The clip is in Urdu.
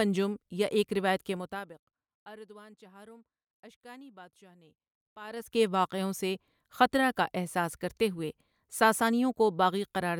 پنجم یا ایک روایت کے مطابق اردوان چہارم اشکانی بادشاہ نے پارس کے واقعوں سے خطرہ کا احساس کرتے ہوے ساسانیوں کو باغی قرار